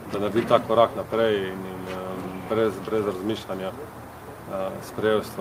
da naredi ta korak naprej in ehm, brez, brez razmišljanja sprejel stvari